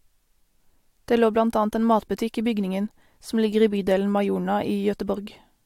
Det lå blant annet en matbutikk i bygningen, som ligger i bydelen Majorna i Göteborg.